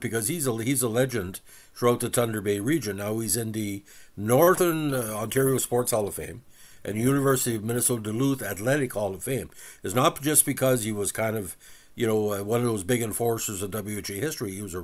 because he's a he's a legend throughout the Thunder Bay region. Now he's in the Northern uh, Ontario Sports Hall of Fame and University of Minnesota Duluth Athletic Hall of Fame. It's not just because he was kind of you know, uh, one of those big enforcers of WHA history. He was a